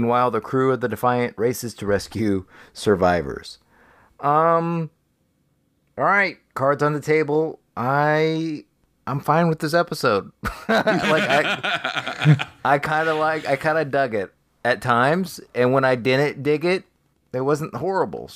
Meanwhile, the crew of the Defiant races to rescue survivors. Um, all right, cards on the table. I I'm fine with this episode. like I, I kind of like I kind of dug it at times, and when I didn't dig it, it wasn't horrible.